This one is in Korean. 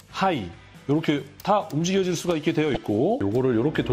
하이 이렇게 다 움직여질 수가 있게 되어 있고 요거를 이렇게